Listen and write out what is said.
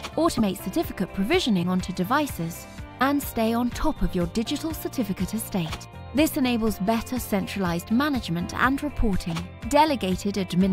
automate certificate provisioning onto devices, and stay on top of your digital certificate estate. This enables better centralized management and reporting, delegated